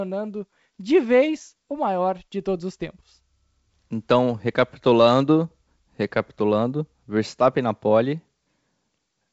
tornando de vez o maior de todos os tempos. Então, recapitulando, recapitulando, Verstappen na pole,